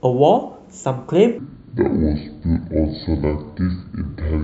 a war some claim that was built on selective